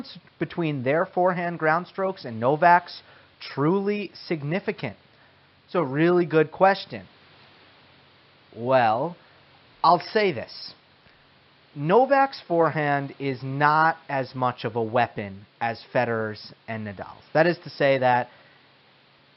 between their forehand ground strokes and Novak's truly significant? It's a really good question. Well, I'll say this Novak's forehand is not as much of a weapon as Federer's and Nadal's. That is to say, that